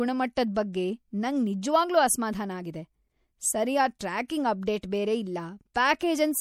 ಗುಣಮಟ್ಟದ್ ಬಗ್ಗೆ ನಂಗ್ ನಿಜ್ವಾಗ್ಲೂ ಅಸ್ಮಾಧಾನ ಆಗಿದೆ. ಸರ್ಯಾದ ಟ್ರ್ಯಾಕಿಂಗ್ ಅಪ್ಡೇಟ್ ಬೇರೆ ಇಲ್ಲ ಪ್ಯಾಕೇಜ್ ಅನ್